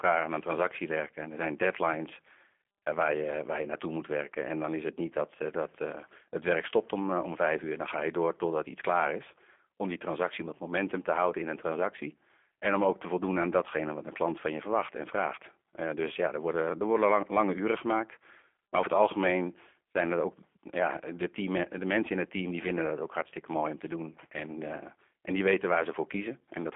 elkaar aan een transactie werken. En er zijn deadlines eh, waar, je, waar je naartoe moet werken. En dan is het niet dat, eh, dat eh, het werk stopt om, om vijf uur. Dan ga je door totdat iets klaar is. Om die transactie, om het momentum te houden in een transactie. En om ook te voldoen aan datgene wat een klant van je verwacht en vraagt. dus ja, er worden, er worden lange uren gemaakt. Maar over het algemeen zijn dat ook ja, de, team, de mensen in het team die vinden dat ook hartstikke mooi om te doen. En, eh, en die weten waar ze voor kiezen. En dat